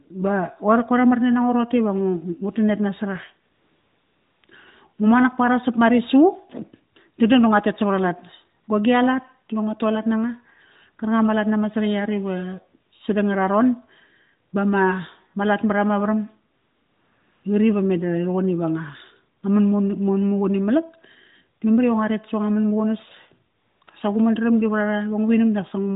Ba qoir koir ama ranet nango roqote iva ngu, ngu tanet nas sara. Ngu monak paqara sapma risu, dadang da ngua tet savara lat. Go gialat, iva ngua tualat nanga karknga ma lat nama sariyar ive sadangararon, bama ma lat marama varam qri va me di ri ruqun iva nga manmaqun imalak, memar iva ngua ret sava nga manmaqunas. Sa gu madaram di varara, va ngu vinam di naksa ngu